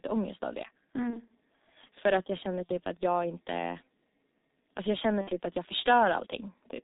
ångest av det. Mm. För att jag känner typ att jag inte Alltså jag känner typ att jag förstör allting typ.